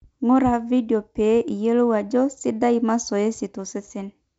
ng'ura vedio pee iyiolou ajo sidai masoesi tosesen